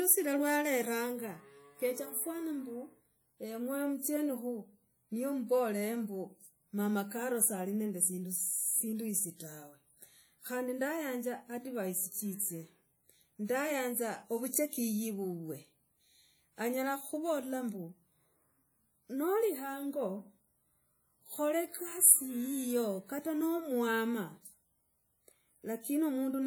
sino lwe aleranga. Kecha khufwana no omwoyo mutsienikhu niye ombol mbu mama caro sali nende sindu, sindu isi tawe khandi ndayanza advice tsitye. Ndayanza ovuchekii vwivwe, anyela kuvola mbu noli hango khola ekasi yiyo kata no omwama. Lakini mundu